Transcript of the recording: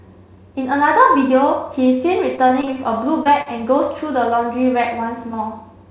in another video he seen returning with a blue bag and goes through the laundry rack once more